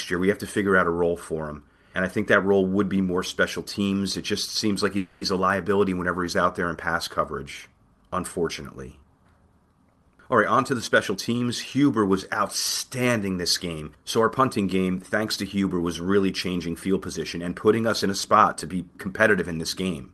year, we have to figure out a role for him. And I think that role would be more special teams. It just seems like he's a liability whenever he's out there in pass coverage, unfortunately. All right, on to the special teams. Huber was outstanding this game. So, our punting game, thanks to Huber, was really changing field position and putting us in a spot to be competitive in this game.